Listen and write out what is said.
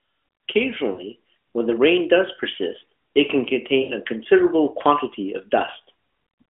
Occasionally, when the rain does persist, it can contain a considerable quantity of dust.